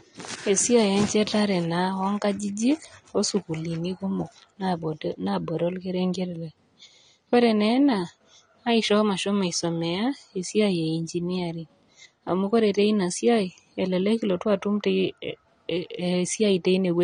Esiai e nchetare naa o nkajijik o sukulini kumok naa boree olkerenke lai. Kore naa ena naishoo mashomo aisomea esiai e engineering amu koree tee ina siae elelek ilotu atum esiae tee inewueji